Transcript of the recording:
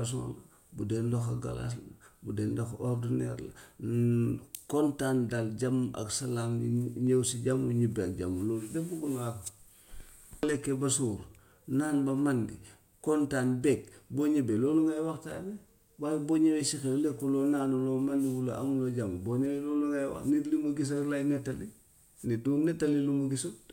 boisson la, bu dee ndox ak galaas la, bu dee ndox ordinaire la, nit ñi kontaan daal, jàmm ak salaam, nit ñi ñëw si jàmm, ñibbi ak jàmm, loolu de bugg naa ko. Lekk ba suur, naan ba mandi, kontaan, bég, boo ñibbee loolu ngay waxtaanee, waaye boo ñëwee si xew lekkuloo, naanuloo, mandiwuloo amuloo jàmm boo ñëwee loolu ngay wax, nit li nga gis rek ngay nettali, nit du nettali lu mu gisut.